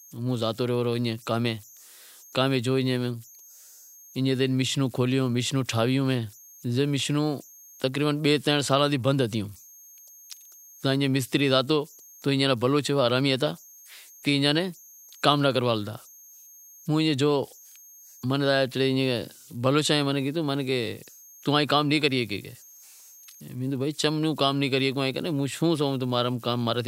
زاتو رہیو کام میں، کام میں گیو ایئں تھے میشنوں کھولیوں، میشنوں ٹھاویوں، میشنوں تقریبن بئے ترن سالاں تی بند ہتیوں ایئں مستری زاتو تو ایئاں را بلوچ ایوا حرامی ہتا زو ایئاں نیں کام نیں کروا ڈیتا، بلوچ موں نیں کیدہو توں ای کام نیں کریے موں کیدو چم کام نیں راں شوں